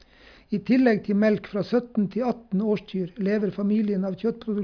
I tillegg til melk fra 17-18 årskyr, lever familien av kjøttproduksjon